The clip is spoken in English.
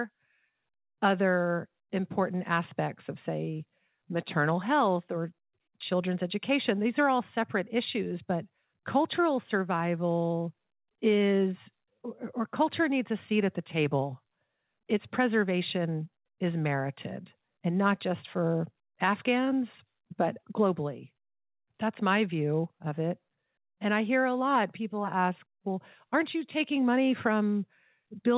other important aspects of, say, maternal health or children's education. These are all separate issues, but cultural survival is or, culture needs a seat at the table. Its preservation is merited, and not just for Afghans, but globally. That's my view of it. And I hear a lot people ask, well, aren't you taking money from